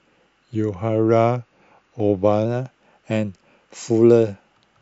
Yahaira and Fuller